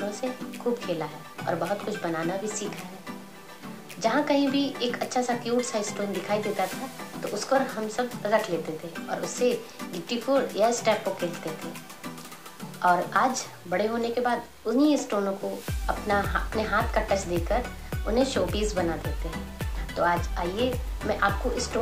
से खूब खेला है और बहुत कुछ बनाना भी सीखा है जहाँ कहीं भी एक अच्छा सा क्यूट सा स्टोन दिखाई देता था तो उसको हम सब रख लेते थे और उससे गिट्टी फोर या स्टेपो खेलते थे और आज बड़े होने के बाद उन्हीं स्टोनों को अपना अपने हाथ का टच देकर उन्हें शोपीस बना देते हैं तो आज आइए मैं आपको स्टोन